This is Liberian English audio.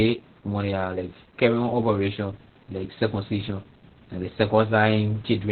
blade when they are like carrying on operation like circumcision when ley circumcising children